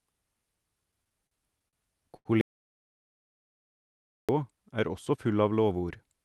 Kollega Skaiaa, er også full av lovord.